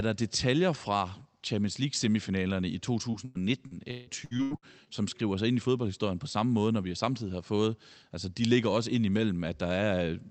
der detaljer fra Champions League-semifinalerne i 2019 eller 20, som skriver sig ind i fodboldhistorien på samme måde, når vi samtidig har fået... Altså, de ligger også ind imellem, at der er